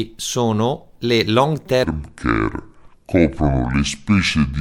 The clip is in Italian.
sono le long term care, coprono le spese di